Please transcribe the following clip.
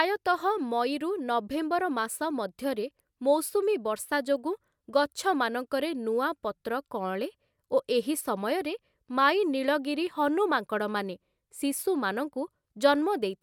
ପ୍ରାୟତଃ ମଇରୁ ନଭେମ୍ବର ମାସ ମଧ୍ୟରେ ମୌସୁମୀ ବର୍ଷା ଯୋଗୁଁ ଗଛମାନଙ୍କରେ ନୂଆ ପତ୍ର କଅଁଳେ ଓ ଏହି ସମୟରେ ମାଈ ନୀଳଗିରି ହନୁମାଙ୍କଡ଼ମାନେ ଶିଶୁମାନଙ୍କୁ ଜନ୍ମ